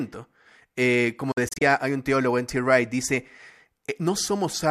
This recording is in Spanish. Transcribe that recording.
Eh, como decía, hay un teólogo, N.T. Wright, dice, eh, no somos